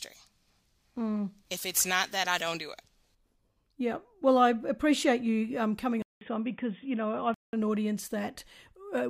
Mm. If it's not that, I don't do it. Yeah, well, I appreciate you um, coming on this one because you know I've got an audience that uh,